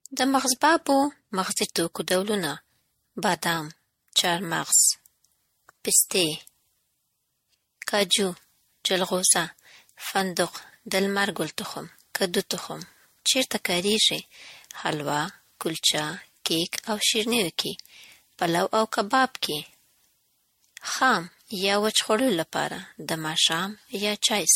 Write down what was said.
د مغزبابو يعنې مغذي توکو ډولونه: بادام چهارمغز پستې کاجو جلغوزه فندق د لمر ګل تخم کدو تخم چیرته کاریږي؟ حلوا، کلچه، کیک، او شیرینیو کې پلو او کباب کې خام یا وچه خوړلو لپاره، د ماښام یا چای